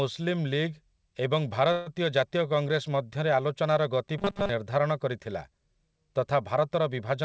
ମୁସଲିମ୍ League ଏବଂ ଭାରତୀୟ ଜାତୀୟ କଂଗ୍ରେସ ମଧ୍ୟରେ ଆଲୋଚନାର ଗତିପଥ ନିର୍ଦ୍ଧାରଣ କରିଥିଲା, ତଥା ଭାରତର ବିଭାଜନ